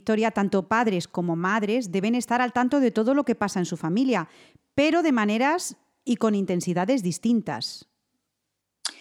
Victoria, tanto padres como madres deben estar al tanto de todo lo que pasa en su familia, pero de maneras y con intensidades distintas.